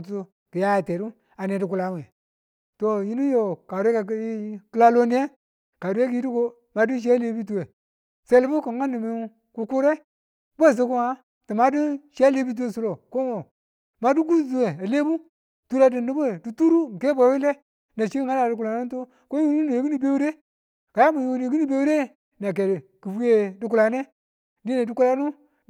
ki̱ yaye tedu yayatedu a ne di̱kulanwe to yinu yo kawure ki̱ ki̱la loniye kawure yaki yido ko madu chi a lebutuwa selibu ki ngau nimin ki̱kure bwesim ko nga ti̱ madu chi a lebi̱tuwe ko ngo, madu kututuwe alebu turadu ni̱buwe, dituru kebwe wile nga chi̱ ki̱ hada di̱kulanu yundu niwe ki̱ni bewure ka yi mu ni kini bewure nake ki̱ fwiye di̱kulane, dine di̱kulanu